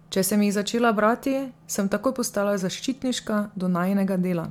Če sem jih začela brati, sem takoj postala zaščitniška do najinega dela.